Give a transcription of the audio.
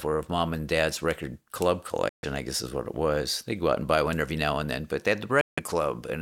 were of mom and dad's record club collection, I guess is what it was. They go out and buy one every now and then, but they had the record club, and